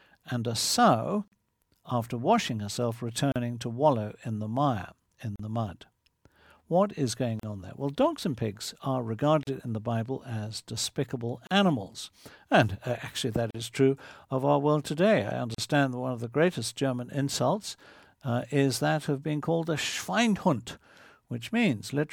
and a sow after washing herself, returning to wallow in the mire, in the mud. What is going on there? Well, dogs and pigs are regarded in the Bible as despicable animals. And uh, actually, that is true of our world today. I understand that one of the greatest German insults uh, is that of being called a Schweinhund, which means